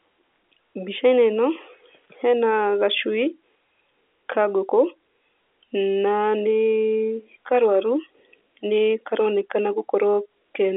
Mbica-inĩ ĩno hena gacui ka ngũkũ na nĩ karwaru, nĩkaronekana gũkorwo kena